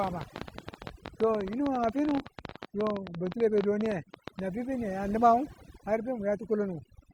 kwama to yinu we nga fwinu yo batile be doniye, nanfi bena ya limangu har be mwa ya ti kulunu